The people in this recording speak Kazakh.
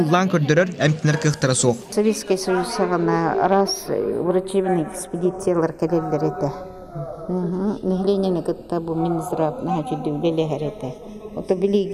сылдан көрдірір әмкінер кіқтірі соқ. Советский Союз сағана раз врачебный экспедициялар келелдер еті. Нехлине на кытта бу Минздрав на хочу дивлеле харете. Ото билиген